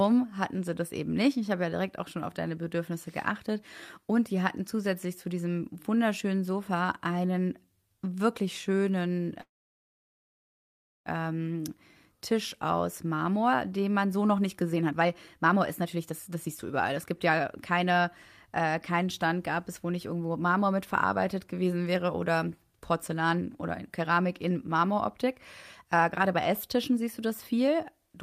gut. hatten sie das eben nicht. Ich habe ja direkt auch schon auf deine Bedürfnisse geachtet. Und die hatten zusätzlich zu diesem wunderschönen Sofa einen wirklich schönen ähm, Tisch aus Marmor, den man so noch nicht gesehen hat, weil Marmor ist natürlich, das, das siehst du überall. Es gibt ja keine, äh, keinen Stand gab es, wo nicht irgendwo Marmor mit verarbeitet gewesen wäre oder Porzellan oder Keramik in Marmoroptik. Äh, Gerade bei Esstischen siehst du das viel du